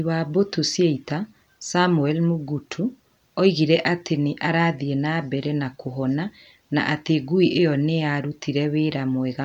wa mbũtũ cia ita, Samuel Mugutu , oigire atĩ nĩ arathii na mbere nakuhona na atĩ ngui ĩyo nĩ yarutire wĩra mwega